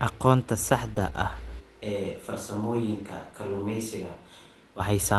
Aqoonta saxda ah ee farsamooyinka kalluumeysiga waxay